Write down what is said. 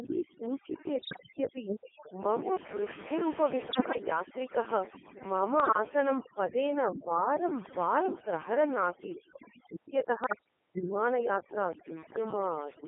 सूचिते सत्यपि मम पृष्ठे उपविष्टः यात्रिकः मम आसनं पदेन वारंवारं प्रहरन् आसीत् इत्यतः विमानयात्रा दुर्गमा आसीत्।